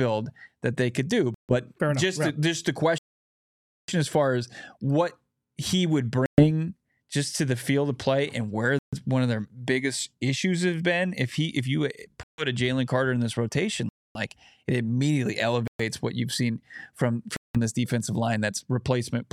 that they could do. But just right. just the question as far as what he would bring just to the field of play and where one of their biggest issues have been. If he if you eh, put a Jalen Carter in this rotation, like it immediately elevates what you've seen from from this defensive line. That's replacement